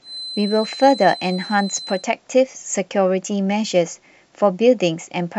we will further enhance protective security measures for buildings and